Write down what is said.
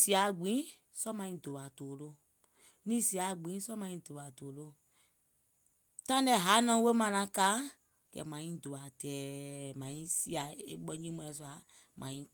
sìa gbiŋ, sɔɔ̀ maiŋ dòwà tòòloò, niì sìa gbiŋ sɔɔ̀ main dòwà tòloò. Taìŋ nɛ haì naàŋ wèè maŋ naàŋ ka, kɛ̀ màiŋ dòwà tɛ̀ɛ̀ɛ màiŋ sìà e ɓɔnyì mɔ̀ɛ̀ sùà màiŋ